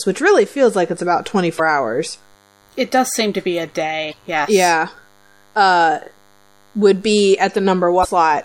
which really feels like it's about 24 hours. It does seem to be a day, yes. Yeah. Uh, would be at the number one slot,